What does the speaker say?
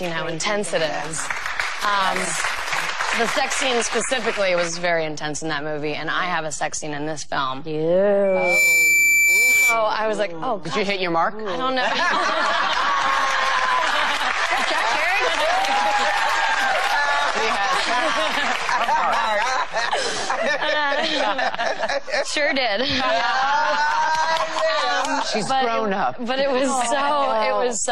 how intense it is. Um, the sex scene specifically was very intense in that movie, and I have a sex scene in this film. Yeah. Oh. So I was like, oh. God. Did you hit your mark? I don't know. Chuck Harris? he has uh, sure did. Um, She's but, grown up. But it was oh, so it was